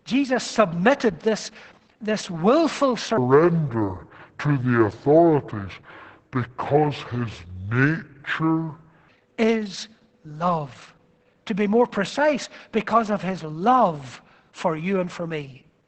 Jesus submitted this, this willful surrender to the authorities because his nature is love. To be more precise, because of his love for you and for me.